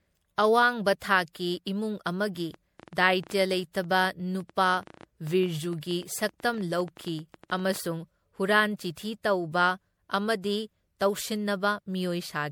ꯑꯋꯥꯡꯕ ꯊꯥꯛꯀꯤ ꯏꯃꯨꯡ ꯑꯃꯒꯤ ꯗꯥꯢꯇ꯭ꯌ ꯂꯩꯇꯕ ꯅꯨꯄꯥ ꯕꯤꯔꯖꯨꯒꯤ ꯁꯛꯇꯝ ꯂꯧꯈꯤ ꯑꯃꯁꯨꯡ ꯍꯨꯔꯥꯟ ꯆꯤꯊꯤ ꯇꯧꯕ ꯑꯃꯗꯤ ꯇꯧꯁꯤꯟꯅꯕ ꯃꯤꯑꯣꯢ